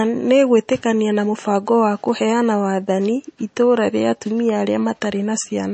nĩ ĩgwĩtĩkania na mũbango wa kũheana wathani "Itũũra rĩa Atumia Arĩa Matarĩ na Ciana".